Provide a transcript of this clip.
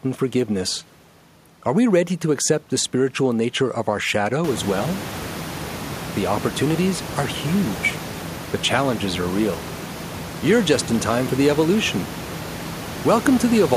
and forgiveness. Are we ready to accept the spiritual nature of our shadow as well? The opportunities are huge. The challenges are real. You're just in time for the evolution. Welcome to The